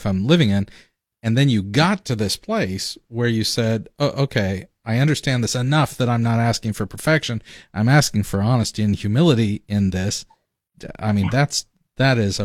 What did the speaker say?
I'm living in? And then you got to this place where you said, oh, okay, I understand this enough that I'm not asking for perfection. I'm asking for honesty and humility in this. I mean, that's that is a